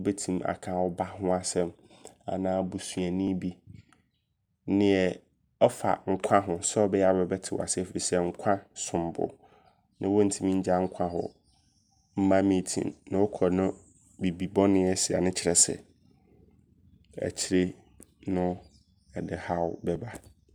wobɛtim aka woba ho asɛm. Anaa busuani bi. Neɛ ɔfa nkwa sɛ ɔbɛyɛ a bɛ bɛte wo aseɛ. Firi sɛ nkwa sombo. Ne wɔntimi ngya nkwa hɔ mma meeting ne wokɔ ne bibi bɔne asi ne kyerɛ sɛ, akyire yi no ɔde haw bɛba.